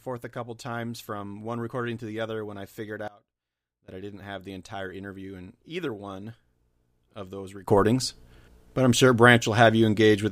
forth a couple times from one recording to the other when I figured out that I didn't have the entire interview in either one of those recordings. But I'm sure Branch will have you engage with